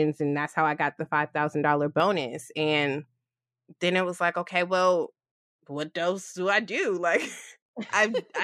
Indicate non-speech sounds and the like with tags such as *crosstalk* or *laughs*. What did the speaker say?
and that's how I got the $5,000 bonus. And then it was like, okay, well, what else do I do? *laughs* Like, I